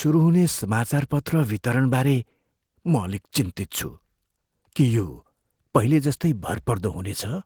सुरु हुने समाचारपत्र वितरणबारे म अलिक चिन्तित छु। के यो पहिले जस्तै भरपर्दो हुनेछ?